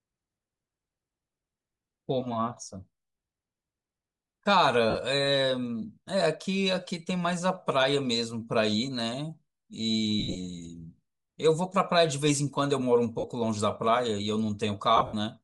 Pô, massa. Cara, é, é, aqui aqui tem mais a praia mesmo para ir, né? E eu vou para praia de vez em quando, eu moro um pouco longe da praia e eu não tenho carro, né?